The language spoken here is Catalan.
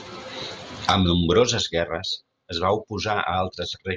Amb nombroses guerres, es va oposar a altres